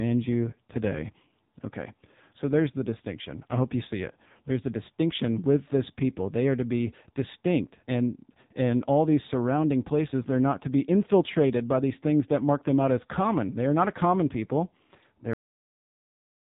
command you today. Okay. So there's the distinction. I hope you see it. There's a distinction with this people. They are to be distinct and and all these surrounding places they're not to be infiltrated by these things that mark them out as common. They are not a common people. They